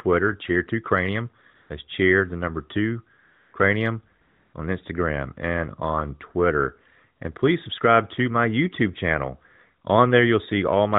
Twitter, cheer2cranium. That's cheer, the number two, cranium, on Instagram and on Twitter. And please subscribe to my YouTube channel. On there, you'll see all my